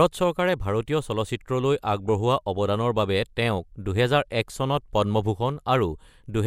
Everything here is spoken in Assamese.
চৰকাৰে ভাৰতীয় চলচ্চিত্ৰলৈ আগবঢ়োৱা অৱদানৰ বাবে তেওঁক ২০০১ চনত পদ্মভূষণ আৰু